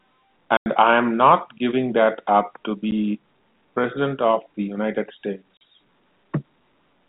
And I'm not giving that up to be President of the United States.